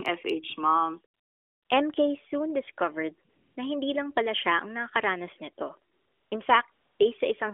FH Moms. MK soon discovered na hindi lang pala siya ang nakaranas nito. In fact, based sa isang